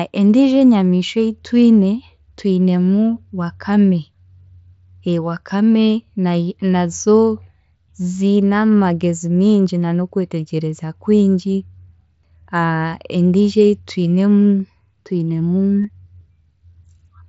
Endiijo enyamiishwa ei twine, twinemu wakame, wakame nayo nazo ziine amagezi mingi na n'okwetegyereza kwingi. Endiijo ei twinemu, twinemu